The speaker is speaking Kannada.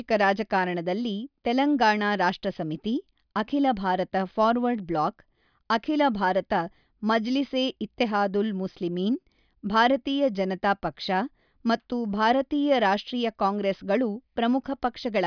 ರಾಜಕಾರಣದಲ್ಲಿ ತೆಲಂಗಾಣ ರಾಷ್ಟ್ರ ಸಮಿತಿ, ಅಖಿಲ ಭಾರತ ಫಾರ್ವರ್ಡ್ ಬ್ಲಾಕ್, ಅಖಿಲ ಭಾರತ ಮಜ್ಲಿಸ್-ಇ-ಇತ್ತೆಹಾದುಲ್ ಮುಸ್ಲಿಮೀನ್, ಭಾರತೀಯ ಜನತಾ ಪಕ್ಷ ಮತ್ತು ಭಾರತೀಯ ರಾಷ್ಟ್ರೀಯ ಕಾಂಗ್ರೆಸ್ ಗಳು ಪ್ರಮುಖ ಪಕ್ಷಗಳಾಗಿವೆ.